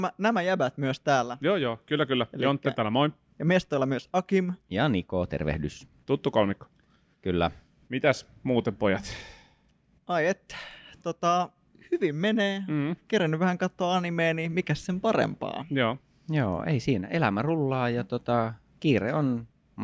nämä jäbät myös täällä. Joo, joo, kyllä, kyllä. Elikkä... Jontte täällä, moi. Ja mestoilla myös Akim. Ja Niko, tervehdys. Tuttu kolmikko. Kyllä. Mitäs muuten, pojat? Ai et, tota, hyvin menee. Mm. Mm-hmm. Kerännyt vähän katsoa animeeni, niin mikä sen parempaa. Joo. Joo, ei siinä. Elämä rullaa ja tota, kiire on,